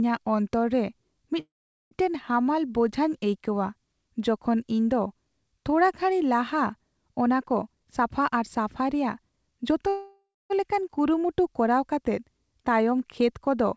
ᱤᱧᱟᱹᱜ ᱚᱱᱛᱚᱨ ᱨᱮ ᱢᱤᱫᱴᱟᱝ ᱦᱟᱢᱟᱞ ᱵᱚᱡᱷᱟᱧ ᱟᱹᱭᱠᱟᱹᱣᱟ ᱡᱚᱠᱷᱚᱱ ᱤᱧ ᱫᱚ ᱛᱷᱚᱲᱟ ᱜᱷᱟᱹᱲᱤ ᱞᱟᱦᱟ ᱚᱱᱟ ᱠᱚ ᱥᱟᱯᱷᱟ ᱟᱨ ᱥᱟᱯᱷᱟᱭ ᱨᱮᱭᱟᱜ ᱡᱚᱛᱚ ᱞᱮᱠᱟᱱ ᱠᱩᱨᱩᱢᱩᱴᱩ ᱠᱚᱨᱟᱣ ᱠᱟᱛᱮᱫ ᱛᱟᱭᱚᱢ ᱠᱷᱮᱛ ᱠᱚᱫᱚ